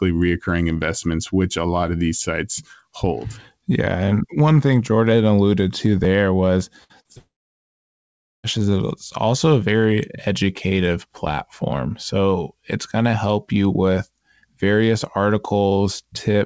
reoccurring investments, which a lot of these sites hold. Yeah. And one thing Jordan alluded to there was the is it's also a very educative platform. So it's going to help you with various articles,